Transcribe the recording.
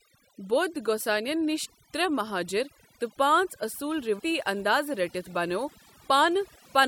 بودھ گۄسٲنیس نشہ تریہٚ محاجر تہ پانژھ اصول روایتی ااندازٕ رٔٹِتھ بنیوو پانہ